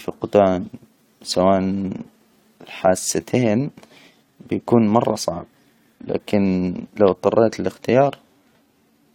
فقدان سواءا الحاستين بيكون مرة صعب، لكن لو إضطريت للإختيار،